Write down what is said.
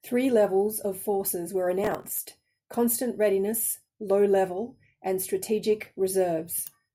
Three levels of forces were announced; constant readiness, low-level, and strategic reserves.